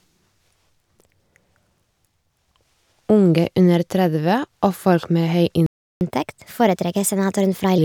Unge under 30 og folk med høy inntekt foretrekker senatoren fra